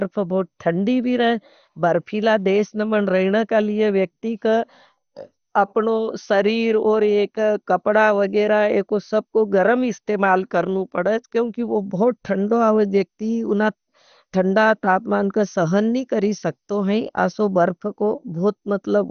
बर्फ बहुत धन्डी भी रहे। बर्फीला देश नमन रहने कालिये वेक्ति का अपनो सरीर और एक कपड़ा वगेरा। एको सबको गरम इस्तेमाल करनू पड़ेज क्योंकि वह बहुत धन्डो आवज वेक्ति। उना धन्डा तातमान का सहन नहीं करी सकतो हैं। असो बर्फ को मतलब